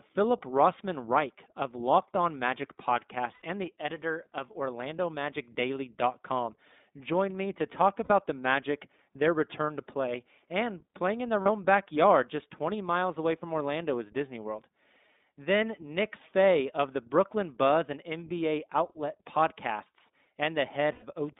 Phillip Rossman Reich of Locked On Magic Podcast and the editor of OrlandoMagicDaily.com join me to talk about the Magic, their return to play, and playing in their own backyard just 20 miles away from Orlando is Disney World. Then Nick Fay of the Brooklyn Buzz and NBA Outlet podcasts and the head of